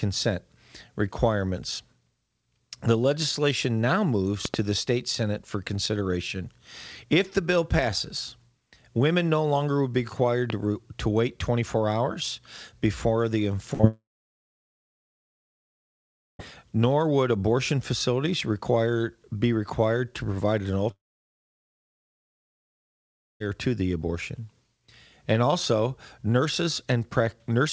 consent requirements. The legislation now moves to the state Senate for consideration. If the bill passes, women no longer would be required to, re- to wait 24 hours before the informed nor would abortion facilities require be required to provide an to the abortion. And also, nurses and pra- nurses,